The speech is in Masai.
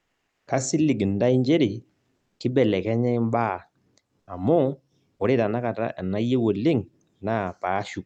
kasilig ntae njere kibelekenya imbaa amu ore tenakata enayieu oleng' naa paashukunyie